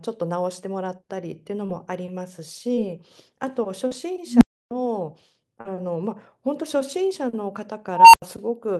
ちょっと直してもらったりっていうのもありますしあと初心もあの、まあ、本当初心者の方かすごく